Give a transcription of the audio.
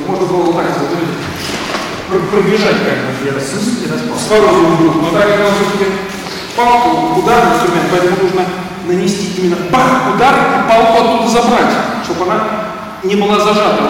бы можно было вот так сказать, э, пробежать как-то. С порозу углу. Но так как все-таки палка, удар инструмент, поэтому нужно нанести именно бах, удар, и палку оттуда забрать, чтобы она не была зажата.